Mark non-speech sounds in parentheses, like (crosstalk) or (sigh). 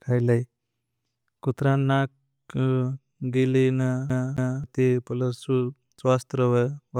खाई। लाई (hesitation) नाक गीली न थी पलस च्वास्त। रहे